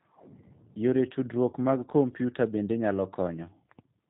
Yore tudruok mag komputa bende nyalo konyo.